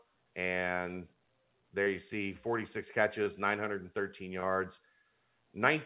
And there you see 46 catches, 913 yards,